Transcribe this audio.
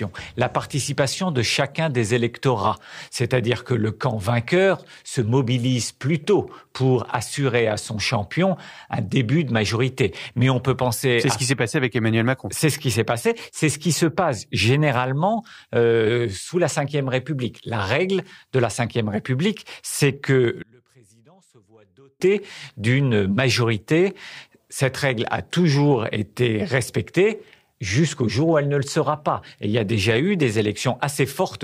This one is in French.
la participation de chacun des électorats. C'est-à-dire que le camp vainqueur se mobilise plutôt pour assurer à son champion un début de majorité. Mais on peut penser... C'est ce qui s'est passé avec Emmanuel Macron. C'est ce qui s'est passé. C'est ce qui se passe généralement euh, sous la Ve République. La règle de la Ve République, c'est que le président se voit doté d'une majorité cette règle a toujours été respectée jusqu'au jour où elle ne le sera pas. Et il y a déjà eu des élections assez fortes